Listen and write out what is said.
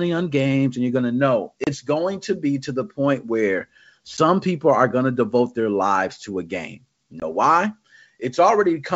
on games and you're going to know. It's going to be to the point where some people are going to devote their lives to a game. You know why? It's already